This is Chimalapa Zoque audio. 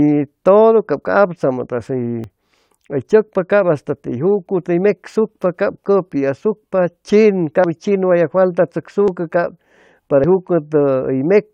y todo cap ca aputzamʉtʉgais hʉy tzʉcpa cap hasta tey jucutʉ hʉy mecsucpa cap cʉpi asucpa chin cap hʉy chin way ya faltatzʉcsucʉ cap para hʉy jucutʉ hʉy mecpa